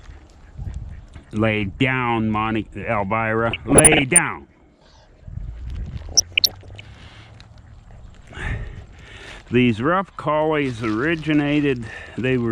Lay down, Monty Elvira. Lay down. These rough collies originated, they were